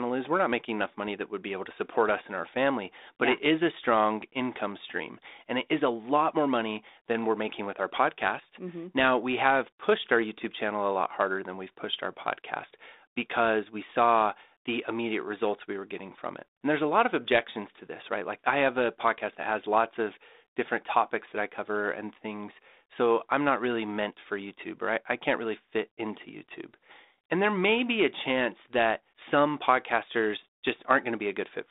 is, we're not making enough money that would be able to support us and our family, but yeah. it is a strong income stream. And it is a lot more money than we're making with our podcast. Mm-hmm. Now, we have pushed our YouTube channel a lot harder than we've pushed our podcast because we saw the immediate results we were getting from it. And there's a lot of objections to this, right? Like, I have a podcast that has lots of different topics that I cover and things. So I'm not really meant for YouTube, right? I can't really fit into YouTube. And there may be a chance that some podcasters just aren't going to be a good fit